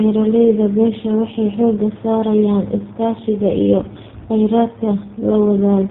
beeralayda beesha waxay xooga saarayaan iskaashiga iyo kheyraadka la wadaago.